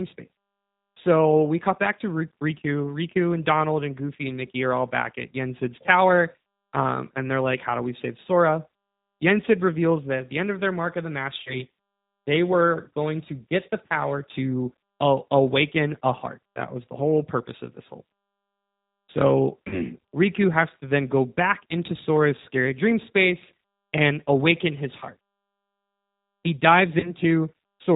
space. So we cut back to Riku. Riku and Donald and Goofy and Mickey are all back at Yensid's tower. Um, and they're like, how do we save Sora? Yensid reveals that at the end of their Mark of the Mastery, they were going to get the power to uh, awaken a heart. That was the whole purpose of this whole so Riku has to then go back into Sora's scary dream space and awaken his heart. He dives into